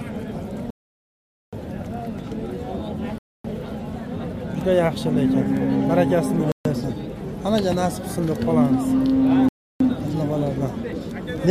juda yaxshi lekin barakasini bersin hammaga nasib qilsin deb qolamiz asli